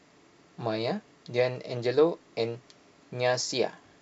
Mya Deangelo and Nyasia